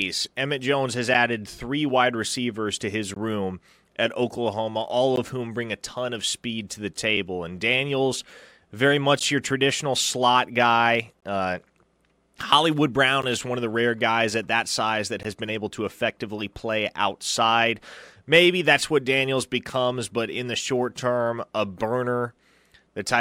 days, Emmett Jones has added three wide receivers to his room at Oklahoma, all of whom bring a ton of speed to the table. And Daniels, very much your traditional slot guy. Uh, Hollywood Brown is one of the rare guys at that size that has been able to effectively play outside. Maybe that's what Daniels becomes, but in the short term, a burner, the type